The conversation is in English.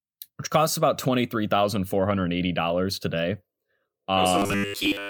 which costs about twenty three thousand four hundred eighty dollars today. Oh, um, sounds like a Kia.